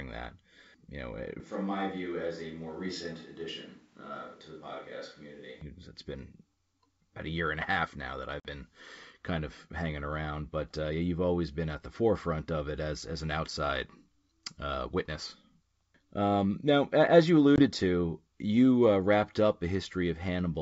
that. You know, eh, from my view, as a more recent addition uh, to the podcast community, it's been about a year and a half now that I've been kind of hanging around, but uh, you've always been at the forefront of it as as an outside uh, witness. Um, now, as you alluded to, you uh, wrapped up a history of Hannibal